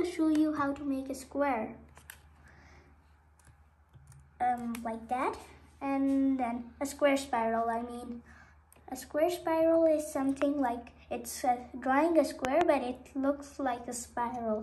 show you how to make a square. Um, like that. And then a square spiral, I mean. A square spiral is something like it's drawing a square, but it looks like a spiral.